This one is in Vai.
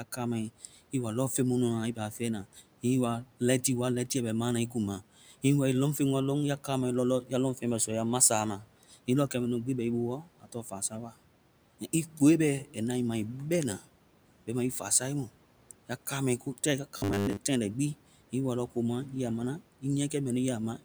kamae, i waa lɔɔ feŋ mu nunu a, i bɛ aa fɛ na, hiŋi i wa lɛti wa, lɛiti bɛ mana ii kuma. Hiŋi i wa i lɔŋfeŋ wa lɔŋ, ya kamae lɔ-ya lɔŋfeŋ bɛ suɔ ya masa ma. Hiŋi lɔɔ kɛ mɛ nu gbi bɛ i boɔ, aa tɔŋ fasa wa. And i kpoe bɛ, ai na i ma bɛna. Bɛma i fasae mu. Ya kamae taŋi lɛi gbi, i wa lɔ komua, i ya ma na, i nyiɛkɛ mɛ nu i ya ma,